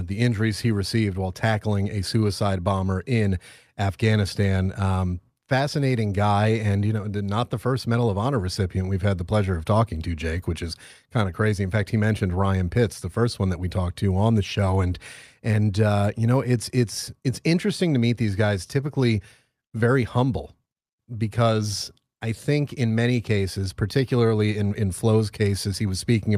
the injuries he received while tackling a suicide bomber in Afghanistan. Um, fascinating guy, and you know, not the first Medal of Honor recipient we've had the pleasure of talking to, Jake, which is kind of crazy. In fact, he mentioned Ryan Pitts, the first one that we talked to on the show, and and uh, you know, it's it's it's interesting to meet these guys. Typically, very humble because I think in many cases, particularly in, in Flo's case, as he was speaking